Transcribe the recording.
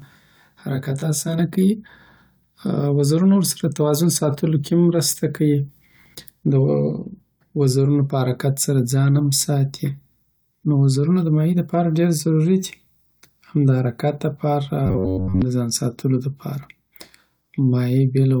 حرکت اسانه کیی. وزرونه ورسره د توازن ساتلوکی هم مرسته کیی. د وزرونو په حرکت سره ځان هم ساتی. نو وزرونه د ماهی دپاره ډېر ضروري دي، هم دحرکت دپاره او هم د ځان ساتلو د پاره. ماهی بې له